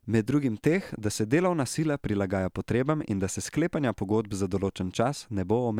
Med drugim teh, da se delovna sila prilagaja potrebam in da se sklepanja pogodb za določen čas ne bo